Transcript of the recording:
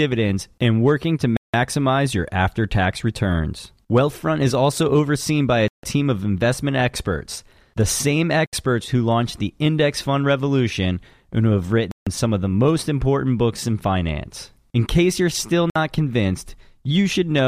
dividends, and working to maximize your after tax returns. Wealthfront is also overseen by a team of investment experts, the same experts who launched the index fund revolution and who have written some of the most important books in finance. In case you're still not convinced, you should know